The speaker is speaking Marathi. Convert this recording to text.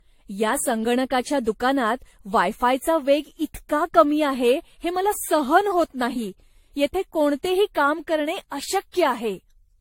या संगणकाच्या दुकानात वाय फायचा वेग इतका कमी आहे, हे मला सहन होत नाही. येथे कोणतेही काम करणे अशक्य आहे.